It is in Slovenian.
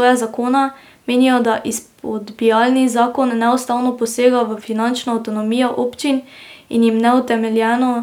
zakona, menijo, da izpodbijani zakon neustavno posega v finančno avtonomijo občin in jim neutemeljeno